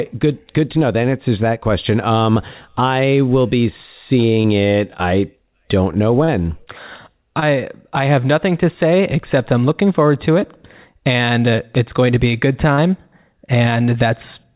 Good. Good to know. That answers that question. Um, I will be seeing it. I don't know when. I I have nothing to say except I'm looking forward to it, and uh, it's going to be a good time, and that's